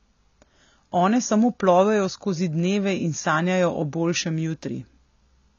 One samo plovejo skozi dneve in sanjajo o boljšem jutri.